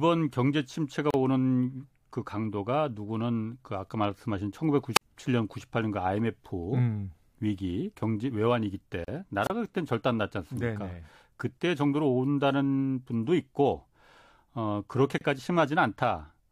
이번 경제 침체가 오는 그 강도가 누구는 그 아까 말씀하신 1997년 98년 그 IMF 음. 위기, 경제 외환위기 때 나라가 그땐 절단 났지 않습니까? 네네. 네. 그때 정도로 온다는 분도 있고 어 그렇게까지 심하지는 않다라는